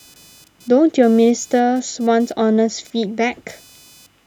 don't your ministers want honest feedback